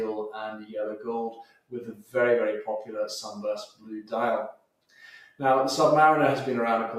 steel and yellow gold with a very very popular sunburst blue dial. Now, the Submariner has been around, of